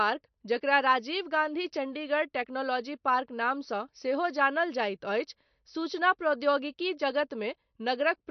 park जकरा Rajiv Gandhi Chandigarh technology park नामसँ सेहो जानल जाइत अछि, सूचना प्रौद्योगिकी जगतमे नगरक